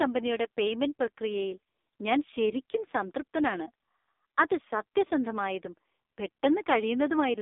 കമ്പനിയുടെ പേയ്മെന്റ് പ്രക്രിയയിൽ ഞാൻ ശരിക്കും സംതൃപ്തനാണ്. അത് സത്യസന്ധമായതും , പെട്ടന്ന് കഴിയുന്നതുമായിരുന്നു.